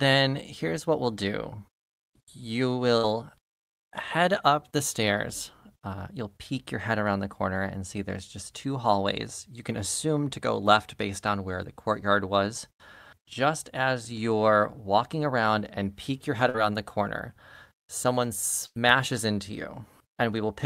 Then here's what we'll do. You will head up the stairs uh, you'll peek your head around the corner and see there's just two hallways. You can assume to go left based on where the courtyard was. Just as you're walking around and peek your head around the corner, someone smashes into you, and we will pick